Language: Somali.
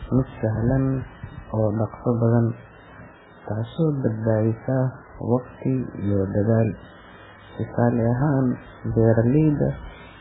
mid sahlan o daqsa badan taas o badbaadisa waqti iyo dadaal. Tusaale ahan beeraleyda